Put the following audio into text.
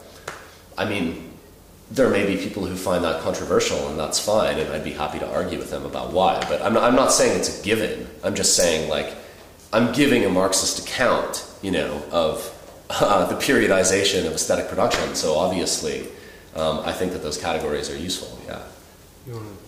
I mean, there may be people who find that controversial, and that's fine, and I'd be happy to argue with them about why. But I'm not, I'm not saying it's a given. I'm just saying like I'm giving a Marxist account, you know, of uh, the periodization of aesthetic production. So obviously um, I think that those categories are useful. Yeah.